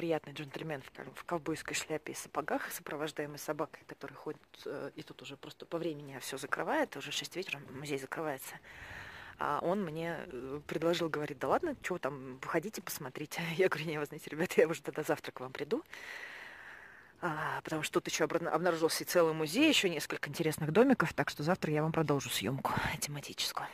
приятный джентльмен в, ковбойской шляпе и сапогах, сопровождаемый собакой, который ходит, э, и тут уже просто по времени все закрывает, уже 6 вечера музей закрывается. А он мне э, предложил, говорит, да ладно, что там, выходите, посмотрите. Я говорю, не, вы знаете, ребята, я уже тогда завтра к вам приду. А, потому что тут еще обнаружился целый музей, еще несколько интересных домиков, так что завтра я вам продолжу съемку тематическую.